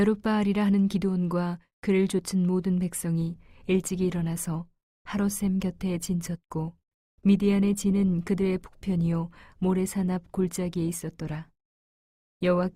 여룻바알이라 하는 기도원과 그를 좇은 모든 백성이 일찍이 일어나서 하롯샘 곁에 진쳤고 미디안의 진은 그들의 북편이요 모래산 앞 골짜기에 있었더라.